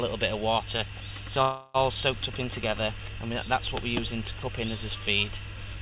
little bit of water. It's all soaked up in together, and we, that's what we're using to cup in as his feed.